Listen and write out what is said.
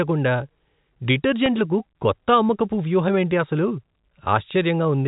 డిటర్జెంట్లకు కొత్త అమ్మకపు వ్యూహమేంటి అసలు? ఆశ్చర్యంగా ఉంది.